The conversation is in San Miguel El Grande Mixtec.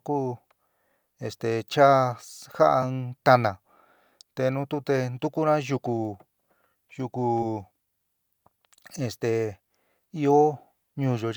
ku esté cha sja'á in taána te nu tu te ntukuna yúku, yúku esté ɨó ñuúyo